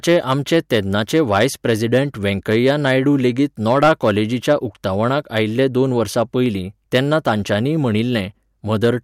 आमचे तेन्नाचे vice president Venkaiah Naidu लेगीत नोडा कॉलेजीच्या उक्तावणाक आयिल्ले दोन वर्सां पयलीं, तेन्ना तांच्यांनीय म्हणिल्लें, मदरटंग